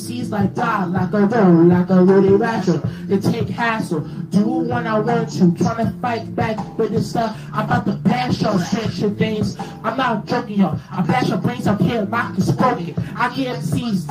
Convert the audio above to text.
MCs like die, like a roll, like a loaded rasher. They take hassle, do when I want to, trying to fight back, but it's stuff I'm about to bash y'all, stretch your veins. I'm not joking y'all, I bash your brains up here like it's broken. I get MCs